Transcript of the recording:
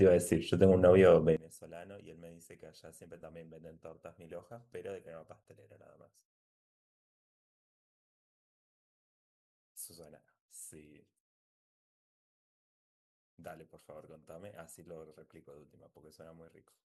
iba a decir. Yo tengo un novio venezolano y él me dice que allá siempre también venden tortas mil hojas, pero de crema pastelera nada más. Eso suena. Sí, dale, por favor, contame. Así lo replico de última, porque suena muy rico.